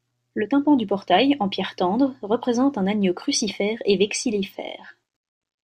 Le tympan du portail, en pierre tendre, représente un agneau crucifère et vexillifère.